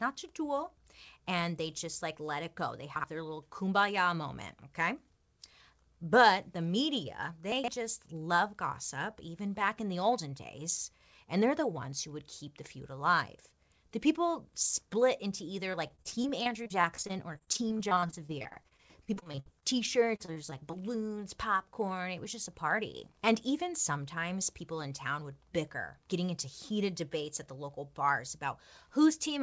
not to duel and they just like let it go. They have their little kumbaya moment, okay? But the media, they just love gossip, even back in the olden days, and they're the ones who would keep the feud alive the people split into either like Team Andrew Jackson or Team John Sevier. People made t shirts, there's like balloons, popcorn. It was just a party. And even sometimes people in town would bicker, getting into heated debates at the local bars about whose team